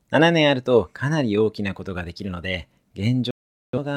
う7年あるとかなり大きなことができるので現状側